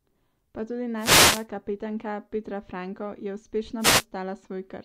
Pa tudi naša nova kapetanka, Petra Franko, je uspešno prestala svoj